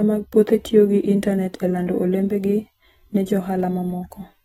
mag puothe tiyo gi intanet e lando olembegi ne johala mamoko.